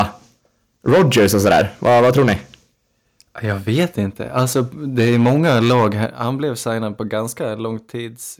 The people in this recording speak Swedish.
Rogers och sådär. Vad, vad tror ni? Jag vet inte. Alltså, det är många lag här. Han blev signad på ganska långtidskontrakt.